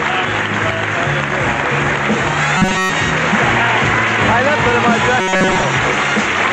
I left it in my dressing room.